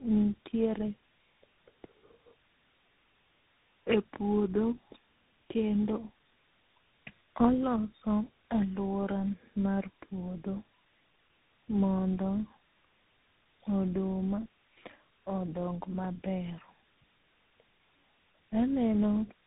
nitiere e puodho kendo oloso alwora nmar puodho mondo oduma odong maber. Aneno